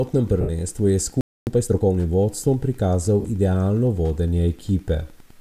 celotnem prvenstvu je skupaj s strokovnim vodstvom prikazal idealno vodenje ekipe.